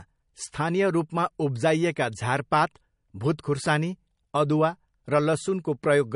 स्थानीय रूपमा उब्जाइएका झारपात, भुत खुर्सानी, अदुवा र लसुनको प्रयोग